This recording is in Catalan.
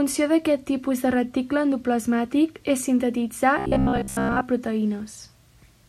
funció d'aquest tipus de reticle endoplasmàtic és sintetitzar i emmagatzemar proteïnes.